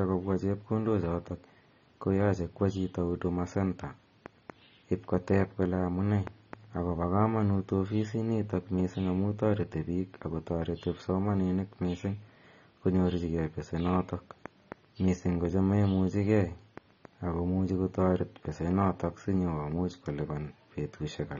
kopwa chepkondochotok, koyache kowa chito huduma center ip kotep kole amu nee. Ako pa kamanuut missing' ofisinitok amu imuchi kotaret piik ako tareti kipsomaninik missing' konyorchigei pesenotok, missing' ko cha memuchi gei ako muchi kotaret pesenotok si nyu kolipan petushek